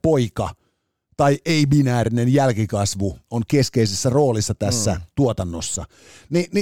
poika tai ei-binäärinen jälkikasvu on keskeisessä roolissa tässä mm. tuotannossa, niin,